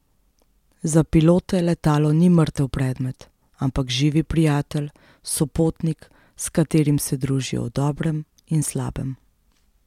Za pilote letalo ni mrtev predmet, ampak živi prijatelj, sopotnik, s katerim se družijo v dobrem in slabem.